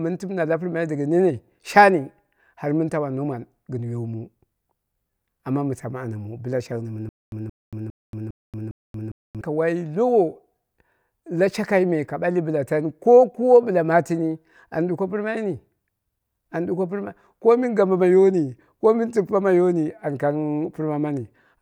tɨmna lapɨrmai gɨn nene shani han mɨn taama. Numan gɨn yoomu amma mɨ tamu anomu bɨla shagni mɨn ka wai lowo la shakai me ka bali bɨla taani ko kuwo bɨla matɨni an ɗuko pɨrma yini, an ɗuko pɨrma komin gambe gambe yooni, komi tippa ma yooni an kang pɨrmamani